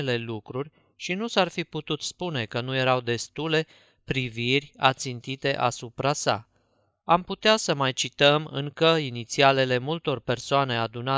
lucruri și nu s-ar fi putut spune că nu erau destule priviri ațintite asupra sa. Am putea să mai cităm încă inițialele multor persoane adunate